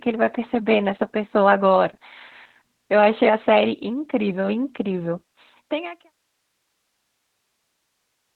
que ele vai perceber nessa pessoa agora? Eu achei a série incrível, incrível. Tem aquela Enola, né? Enola Holmes, eu